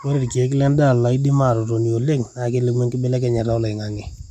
ore irkiek le ndaa laaidim atotoni oleng naa kelimu enkibelekenyat oloingangi